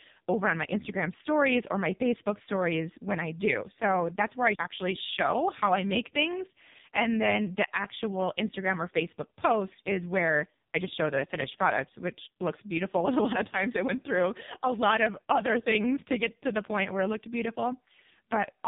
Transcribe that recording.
over on my Instagram stories or my Facebook stories when I do. So that's where I actually show how I make things. And then the actual Instagram or Facebook post is where I just show the finished product, which looks beautiful. And a lot of times I went through a lot of other things to get to the point where it looked beautiful. But